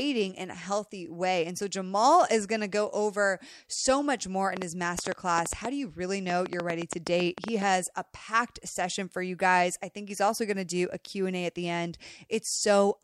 dating in a healthy way. And so Jamal is going to go over so much more in his masterclass. How do you really know you're ready to date? He has a packed session for you guys. I think he's also going to do a Q&A at the end. It's so